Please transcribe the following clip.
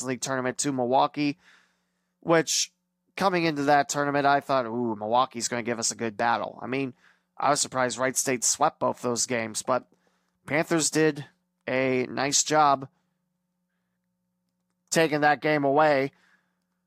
League tournament to Milwaukee, which coming into that tournament, I thought, ooh, Milwaukee's going to give us a good battle. I mean, I was surprised Wright State swept both those games, but Panthers did a nice job taking that game away